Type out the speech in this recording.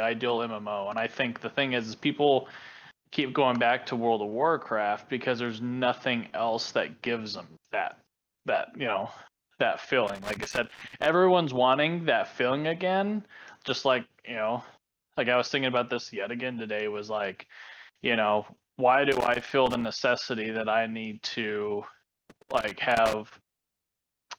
ideal MMO, and I think the thing is, is people keep going back to World of Warcraft because there's nothing else that gives them that that you know that feeling. Like I said, everyone's wanting that feeling again. Just like, you know, like I was thinking about this yet again today was like, you know, why do I feel the necessity that I need to like have